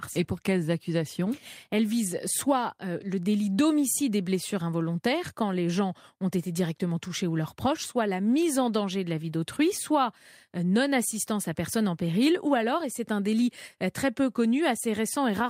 mars. Et pour quelles accusations Elles visent soit euh, le délit d'homicide et blessures involontaires quand les gens ont été directement touchés ou leurs proches, soit la mise en danger de la vie d'autrui, soit euh, non-assistance à personne en péril, ou alors, et c'est un délit très peu connu, assez récent et rarement